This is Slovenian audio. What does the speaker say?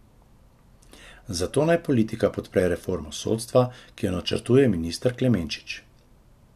Zato naj politika podpre reformo sodstva, ki jo načrtuje minister Klemenčič.